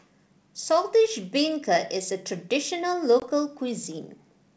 Saltish Beancurd is a traditional local cuisine